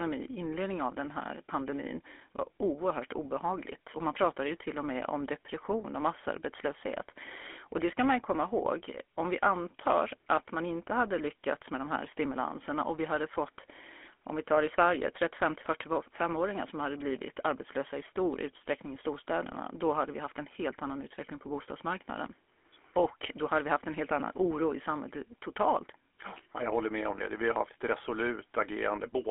i inledningen av den här pandemin var oerhört obehagligt. Och man pratade ju till och med om depression och massarbetslöshet. Och det ska man komma ihåg. Om vi antar att man inte hade lyckats med de här stimulanserna och vi hade fått om vi tar i Sverige, 35-45-åringar som hade blivit arbetslösa i stor utsträckning i storstäderna, då hade vi haft en helt annan utveckling på bostadsmarknaden. Och då hade vi haft en helt annan oro i samhället totalt Ja, jag håller med om det. Vi har haft ett resolut agerande både